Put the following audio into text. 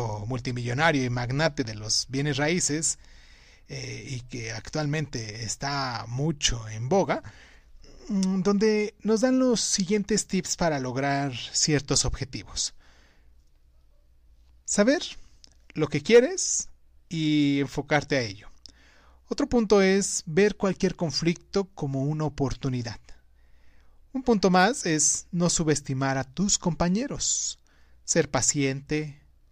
multimillonario y magnate de los bienes raíces, eh, y que actualmente está mucho en boga, mm, donde nos dan los siguientes tips para lograr ciertos objetivos. Saber lo que quieres y enfocarte a ello. Otro punto es ver cualquier conflicto como una oportunidad. Un punto más es no subestimar a tus compañeros, ser paciente,